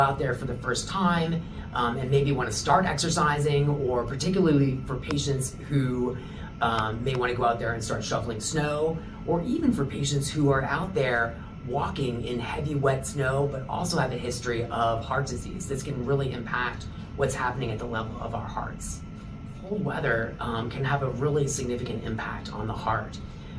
out there for the first time um, and maybe want to start exercising, or particularly for patients who um, may want to go out there and start shoveling snow, or even for patients who are out there walking in heavy, wet snow, but also have a history of heart disease. This can really impact what's happening at the level of our hearts. Cold weather um, can have a really significant impact on the heart.